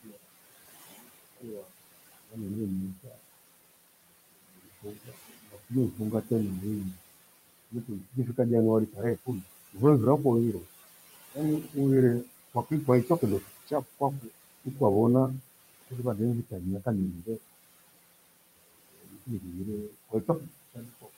mthu kunijerui mpaka luvaa vandeghira miaka foukaa makumi mfungate na umwi, nikwi kikefika januari tarehe ikumi nipho mphirwa wako weghirwa. Yaani hughirwe kwaki kwaicho kindo kichaa kwaku- ukwavona watiru vandu hevichitamia kamivile nitimuchighire kwaicho kindo kichaa dukwako,